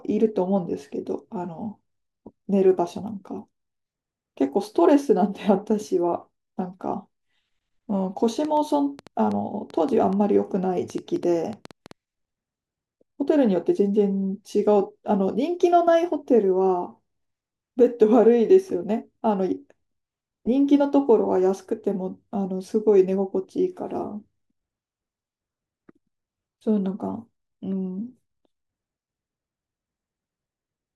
いると思うんですけど、あの、寝る場所なんか。結構ストレスなんで私は、なんか、うん、腰もそん、あの、当時はあんまり良くない時期で、ホテルによって全然違う。あの、人気のないホテルは、ベッド悪いですよね。あの、人気のところは安くても、あの、すごい寝心地いいから、そういうのが、うん、